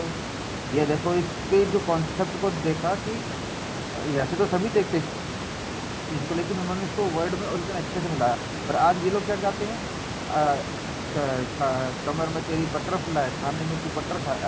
ये देखो इसके जो कॉन्सेप्ट को देखा कि वैसे तो सभी देखते चीज को लेकिन उन्होंने इसको वर्ड में और इतने अच्छे से मिलाया पर आज ये लोग क्या गाते हैं आ, क, क, कमर में तेरी बटरफ्लाई खाने में तू बटर खा अ,